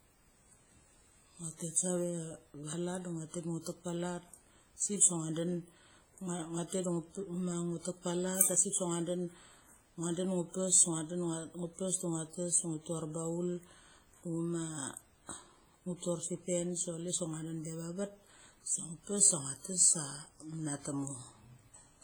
Ngua tet save ia va lat de ngo tet ngu tek pa lat. Sip sa ngia den ngia tet ngu ma tek pa let sa sip sa ngua den. Ngua den, ngu pes, ngia den ngu pes da ngia tes ngo tur blaul, ngu ma ngu tur sepan se chule se ngia den peva vet se ngu pes se ngua tes sa menet tam ngo.